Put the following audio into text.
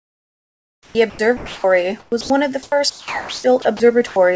The observatory was one of the first purpose-built observatories